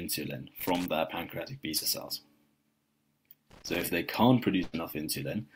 insulin from their pancreatic beta cells. So if they can't produce enough insulin,